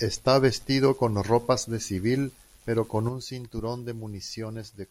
Está vestido con ropas de civil pero con un cinturón de municiones de